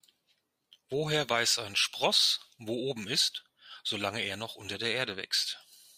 Woher weiß ein Spross, wo oben ist, solange er noch unter der Erde wächst?